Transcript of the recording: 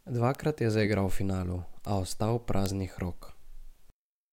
Dvakrat je zaigral v finalu, a ostal praznih rok.